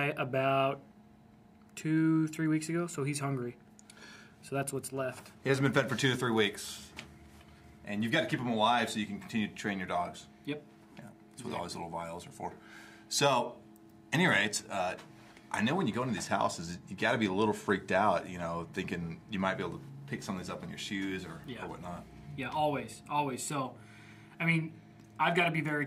about two, three weeks ago, so he's hungry. So that's what's left. He hasn't been fed for two to three weeks. And you've got to keep him alive so you can continue to train your dogs. Yep. Yeah, that's what all these little vials are for. So, any rate, uh, I know when you go into these houses, you got to be a little freaked out, you know, thinking you might be able to pick some of these up in your shoes or, yeah. or whatnot. Yeah, always, always. So, I mean, I've got to be very